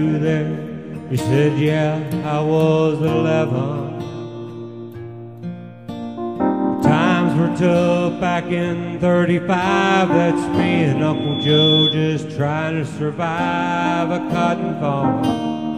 there? He said, yeah, I was 11. Times were tough back in 35. That's me and Uncle Joe just trying to survive a cotton farm